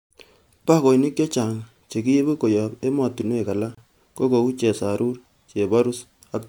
Bogoinik chechang chekiibu koyob emotinwek alak ko kou chesarur, cheborus, ak